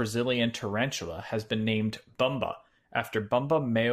Brazilian tarantula has been named "bumba", after Bumba Meu